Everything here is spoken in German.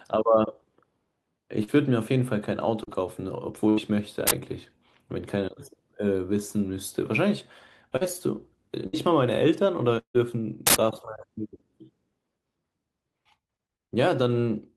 Aber ich würde mir auf jeden Fall kein Auto kaufen, obwohl ich möchte eigentlich. Wenn keiner das, äh, wissen müsste. Wahrscheinlich, weißt du, nicht mal meine Eltern oder dürfen das. Ja, dann